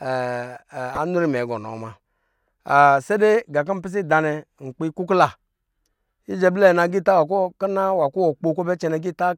anrɔ imɛ gɔnɔ muna nga kɔ nbisi da nɛ nkpi kukila ijɛ blɛ nɔ kina nwa nkɔ wɔ kpo kɔ ɔbɛ cɛnɛ agita